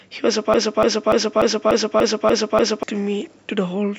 he was a part to me to the whole